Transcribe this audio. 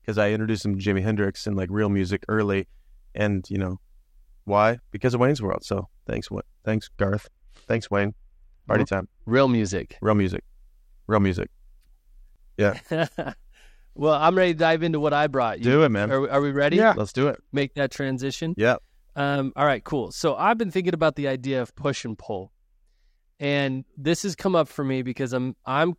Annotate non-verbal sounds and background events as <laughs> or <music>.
Because I introduced him to Jimi Hendrix and like real music early. And, you know, why? Because of Wayne's World. So thanks, thanks, Garth. Thanks, Wayne. Party time. Real music. Real music. Real music. Yeah. <laughs> well, I'm ready to dive into what I brought you. Do it, man. Are, are we ready? Yeah. Let's do it. Make that transition. Yeah. Um, all right, cool. So I've been thinking about the idea of push and pull, and this has come up for me because I'm I'm